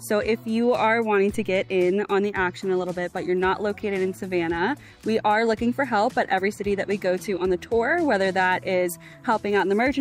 So if you are wanting to get in on the action a little bit, but you're not located in Savannah, we are looking for help at every city that we go to on the tour, whether that is helping out in the